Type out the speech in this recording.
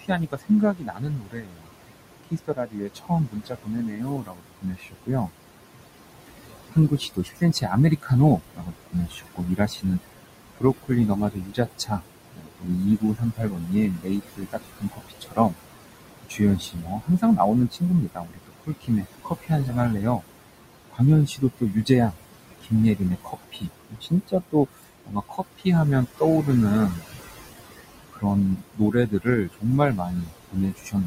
하니까 생각이 나는 노래예요. 키스터 라디오에 처음 문자 보내네요라고 도 보내주셨고요. 한구 씨도 10cm 아메리카노라고 도 보내주셨고 미라 씨는 브로콜리 너마저 유자차 네, 또 2938번님, 내 입술 따뜻한 커피처럼. 또 주현 씨, 뭐, 항상 나오는 친구입니다. 우리 또 폴킴의 커피 한 잔 할래요. 광현 씨도 또 유재한, 김예림의 커피. 진짜 또 뭔가 커피 하면 떠오르는 그런 노래들을 정말 많이 보내주셨는데,